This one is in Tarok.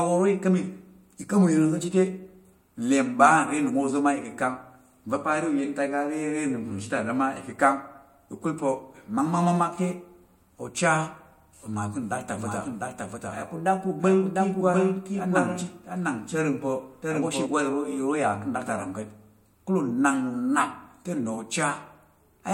oro ikam i i ka̱m uyen oza̱ chit te nle n ɓa nre anung oza̱ ma i kəka̱m. Nva̱ pa̱ are uyen ta a ga a re anung ka̱ nzhi ta va̱ ma i ka̱ka̱m. Ka̱kul pa̱ mmakmak te ocha ma ka̱ nɗaktak va̱ta. Aya pa̱ u dat chit u gba̱l ka̱ igwar anang chit te nrəng nnap aboshi ìgwar iro a ya ka̱ nɗaktak lam ka̱t ka̱kul unang náp te na ocha, a